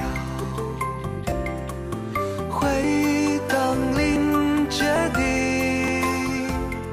回荡临绝顶，